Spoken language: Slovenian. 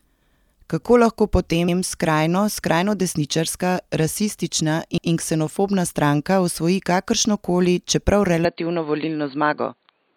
Kako lahko potem skrajno skrajnodesničarska, rasistična in ksenofobna stranka osvoji kakršno koli, čeprav relativno volilno zmago?